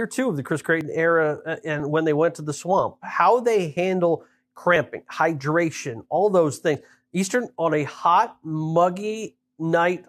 two of the Chris Creighton era uh, and when they went to the swamp, how they handle cramping, hydration, all those things. Eastern on a hot, muggy night